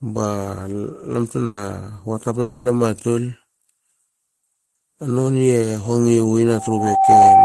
ba lamtna hota pnenum lama tol. noni e hongo u yena i hana beke bru